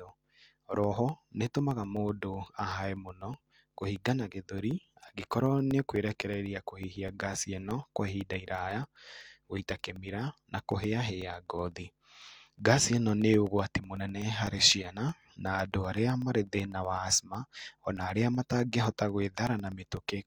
Oroho nĩĩtũmaga mũndũ ahae mũno, kũhingana gĩthũri angĩkorwo nĩekwirekereria kũhihia gasi ĩno kwa ihinda iraya, gũita kĩmira na kũhĩahĩa ngothi. Gasi ĩno nĩ ũgwati mũnene harĩ ciana na andũ arĩa marĩ thĩna wa asthma ona arĩa matangĩhota gwĩthara na mĩtũkĩ